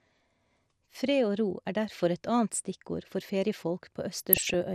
Fred og ro er derfor et annet stikkord for feriefolk på Østersjø-øya.